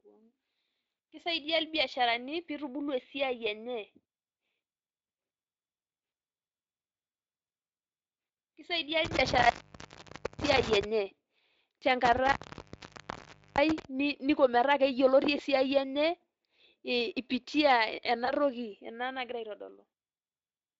Kisaidia irbiasharani pitubulu esiaai enye ,kisaidia enye niko peyie kiyioloti esiai enye ipitia ena toki ena nagirai aitodolo.